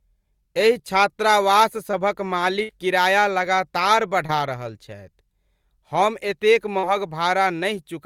एहि छात्रावास सभक मालिक किराया लगातार बढ़ा रहल छथि, हम एतेक महग भाड़ा नहि